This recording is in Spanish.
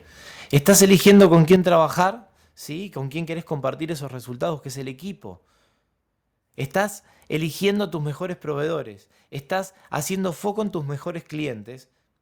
Estás eligiendo con quién trabajar, ¿sí? Con quién querés compartir esos resultados, que es el equipo. Estás eligiendo a tus mejores proveedores, estás haciendo foco en tus mejores clientes